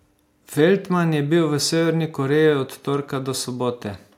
Feltman je bil v Severni Koreji od torka do sobote.